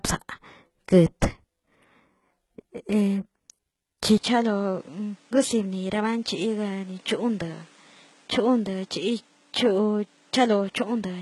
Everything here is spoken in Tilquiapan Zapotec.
bzaa guet, chichalo gusinira banchiga yichonda- chonda chichoo chalo chonda